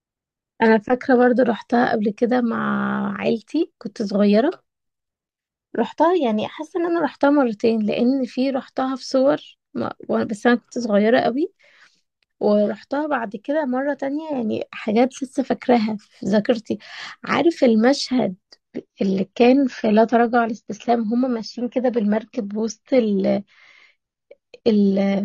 انا فاكره برضو رحتها قبل كده مع عيلتي كنت صغيره رحتها يعني حاسه ان انا رحتها مرتين لان في رحتها في صور ما- وأنا- بس انا كنت صغيره قوي ورحتها بعد كده مره تانية يعني حاجات لسه فاكراها في ذاكرتي عارف المشهد اللي كان في لا تراجع على الاستسلام هما ماشيين كده بالمركب وسط ال ال